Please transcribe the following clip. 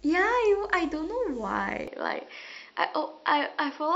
ya you know I don't know why like I I I follow